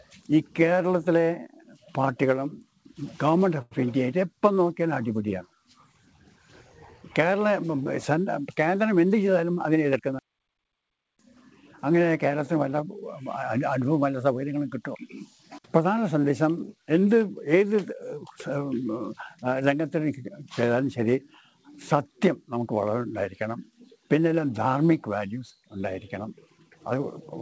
ഈ കേരളത്തിലെ പാർട്ടികളും ഗവൺമെൻറ് ഓഫ് ഇന്ത്യയായിട്ട് എപ്പം നോക്കിയാലും അടിപൊളിയാണ് കേരള കേന്ദ്രം എന്ത് ചെയ്താലും അതിനെ എതിർക്കുന്ന അങ്ങനെ കേരളത്തിന് വല്ല അനുഭവം വല്ല സൗകര്യങ്ങളും കിട്ടും പ്രധാന സന്ദേശം എന്ത് ഏത് രംഗത്തിന് ചെയ്താലും ശരി സത്യം നമുക്ക് വളരെ ഉണ്ടായിരിക്കണം പിന്നെ എല്ലാം ധാർമ്മിക് വാല്യൂസ് ഉണ്ടായിരിക്കണം അത്